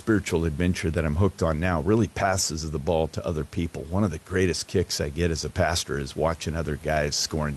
spiritual adventure that I'm hooked on now really passes the ball to other people. One of the greatest kicks I get as a pastor is watching other guys scoring